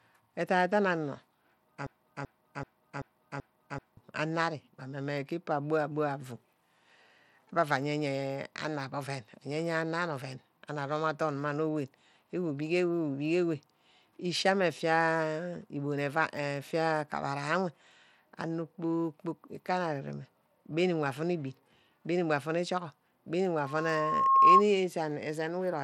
Edan-dan ornor amege abbah ua yen onah abe oven ah nor anam oven Anor aromˈadorn mme anor-gud. uwíbige uwibige Eshi ame afía ibon-avâi. efia aka bara ewe ano-kpor-kpork gare-areme íbîn ínen wor avín ibîn. avin íguwor any esene we rome